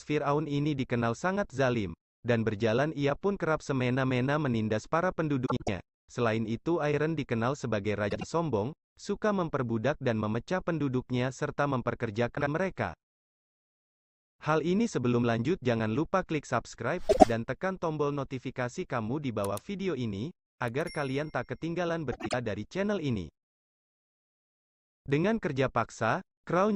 Fir'aun ini dikenal sangat zalim, dan berjalan ia pun kerap semena-mena menindas para penduduknya. Selain itu Iron dikenal sebagai raja sombong, suka memperbudak dan memecah penduduknya serta memperkerjakan mereka. Hal ini sebelum lanjut jangan lupa klik subscribe, dan tekan tombol notifikasi kamu di bawah video ini, agar kalian tak ketinggalan berita dari channel ini. Dengan kerja paksa, Crown